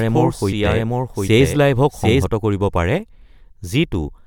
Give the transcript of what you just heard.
চি.আৰ.এম.-ৰ সৈতে চেজ লাইভক সংহত কৰিব পাৰে, যিটো